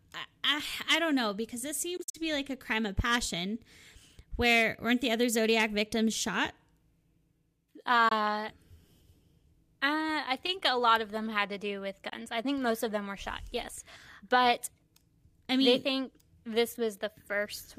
I, I, I don't know because this seems to be like a crime of passion, where weren't the other Zodiac victims shot? Uh, uh, I think a lot of them had to do with guns. I think most of them were shot. Yes, but I mean, they think this was the first